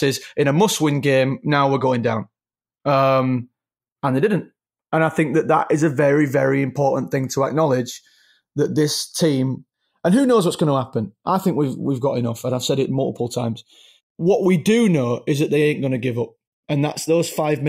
in a must win game. Now we're going down. Um, and they didn't. And I think that that is a very, very important thing to acknowledge that this team, and who knows what's going to happen. I think we've, we've got enough, and I've said it multiple times. What we do know is that they ain't going to give up and that's those five